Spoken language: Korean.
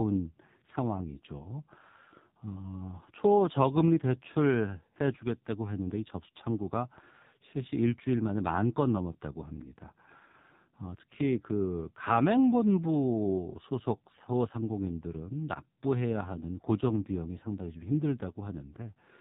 어려운 상황이죠. 어, 초저금리 대출해 주겠다고 했는데 이 접수 창구가 실시 일주일 만에 만 건 넘었다고 합니다. 어, 특히 그 가맹본부 소속 소상공인들은 납부해야 하는 고정 비용이 상당히 좀 힘들다고 하는데